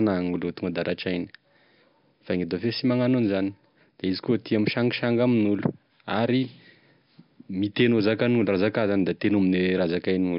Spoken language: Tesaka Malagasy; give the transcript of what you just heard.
agny igny olo igny fa e dauphin sy magnano enizany, izy koa tia misangisangy aminolo ary miteno e zakanolo, raha zaka zany da tenominy e raha zakainolo.